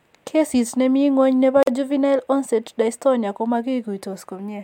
Keesit ne mi ng'weny ne po juvenile onset dystonia ko makikuytos' komnyee.